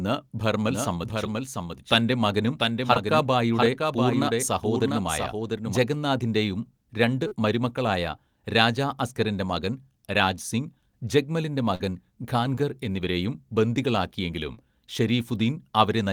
ഭർമൽ സമ്മതിച്ചു, തന്റെ മകനും ഹർക ബായിയുടെ പൂർണ്ണ സഹോദരനുമായ ജഗന്നാഥിന്റെയും രണ്ട് മരുമക്കളായ രാജാ അസ്‌കരന്റെ മകൻ രാജ് സിംഗ്, ജഗ്മലിന്റെ മകൻ ഖാൻഗർ എന്നിവരെയും ബന്ദികളാക്കിയെങ്കിലും ഷരീഫുദ്ദീന്‍ അവനെ